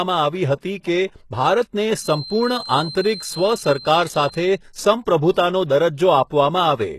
આવી હતી કે ભારતને સંપૂર્ણ આંતરિક સ્વ સરકાર સાથે સંપ્રભુતાનો દરજ્જો આપવામાં આવે.